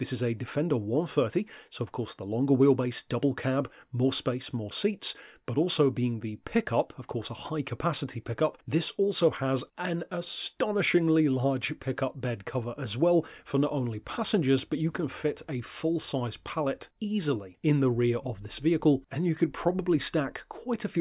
this is a Defender 130, so of course the longer wheelbase, double cab, more space, more seats, but also being the pickup, of course a high capacity pickup, this also has an astonishingly large pickup bed cover as well for not only passengers, but you can fit a full-size pallet easily in the rear of this vehicle, and you could probably stack quite a few